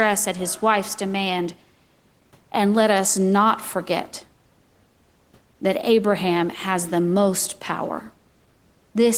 at his wife's demand. And let us not forget that Abraham has the most power. This